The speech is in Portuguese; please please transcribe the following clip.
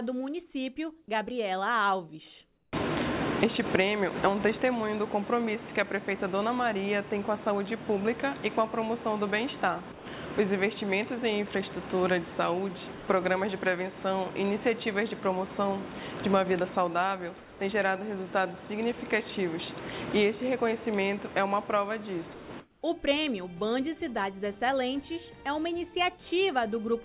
do município, Gabriela Alves. Este prêmio é um testemunho do compromisso que a prefeita Dona Maria tem com a saúde pública e com a promoção do bem-estar. Os investimentos em infraestrutura de saúde, programas de prevenção, iniciativas de promoção de uma vida saudável têm gerado resultados significativos e esse reconhecimento é uma prova disso. O prêmio Band Cidades Excelentes é uma iniciativa do Grupo